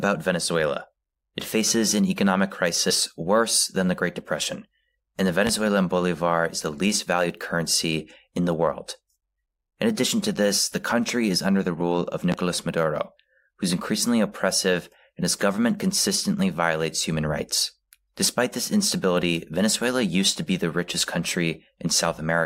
about Venezuela. It faces an economic crisis worse than the Great Depression, and the Venezuelan bolivar is the least valued currency in the world. In addition to this, the country is under the rule of Nicolas Maduro, who's increasingly oppressive and his government consistently violates human rights. Despite this instability, Venezuela used to be the richest country in South America